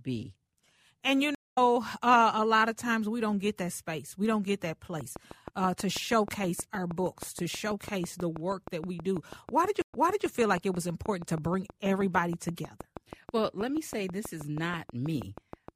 be. And you know, uh, a lot of times we don't get that space. We don't get that place uh, to showcase our books, to showcase the work that we do. Why did you feel like it was important to bring everybody together? Well, let me say this is not me